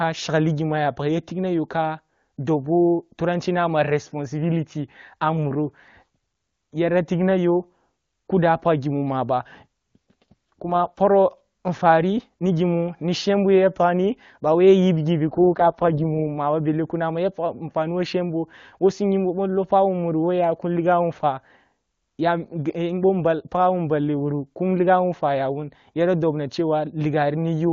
ka shaglee gimu aya pagge, ya tigna yo ka dobwo turanchi nama responsibility a muro, ya tigna yo kilda paggi mu maba kuma poro nfwa ri ya ni gimu ni shembo yara pagni ba wai ya yib ngibi ko ka pag gi mu maba belle knlama ya paggi wo shembo wo su yimbo boh nlopawlin muru kin nligawun nfwa hali wuru kun nligawun nfwa yawun yara dobna cewa nfwa ri ni yo.